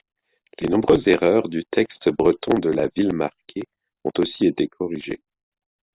Les nombreuses erreurs du texte breton de La Villemarqué ont aussi été corrigées..